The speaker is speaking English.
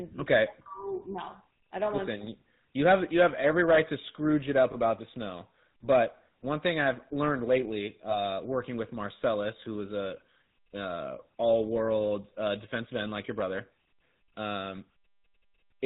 okay. no, I don't Listen, want. To- you have you have every right to scrooge it up about the snow. But one thing I've learned lately, uh, working with Marcellus, who is a uh, all-world uh, defensive end like your brother, um,